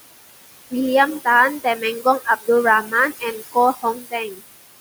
William Tan Temenggong Abdul Rahman and Koh Hong Teng